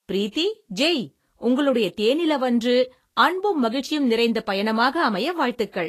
ப்ரீத்தி - ஜெய், உங்களுடைய தேனிலவன்று அன்பும் மகிழ்ச்சியும் நிறைந்த பயணமாக அமைய வாழ்த்துகள்.